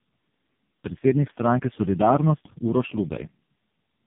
Predsednik stranke Solidarnost Uroš Lubej.